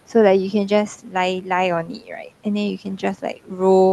so like you can just lie lie on it right and then you can just like roll